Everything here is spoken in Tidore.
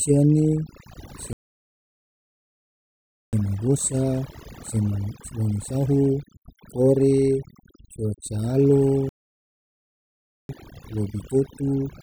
ne sema bosa, sema wange sahu, kore, cuaca alo, lobi kotu